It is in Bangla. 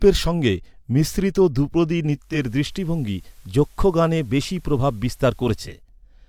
সঙ্গে মিশ্রিত ধ্রুপদী নৃত্যের দৃষ্টিভঙ্গি যক্ষগানে বেশি প্রভাব বিস্তার করেছে।